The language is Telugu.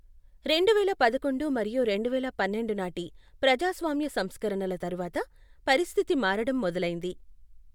రెండువేల పదకొండు మరియు రెండువేల పన్నెండు నాటి ప్రజాస్వామ్య సంస్కరణల తరువాత పరిస్థితి మారడం మొదలైంది.